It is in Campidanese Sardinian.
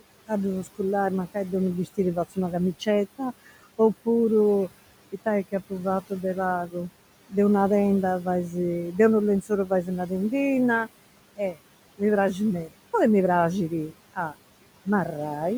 a ddus scullai, mancai de unu bistiri fatzu una camicetta. Oppuru, ita est chi apu fatu de pagu, de una tenda fais, de unu lenzolu fais una tendina. Mi praxit meda. Poi mi praxit a marrai,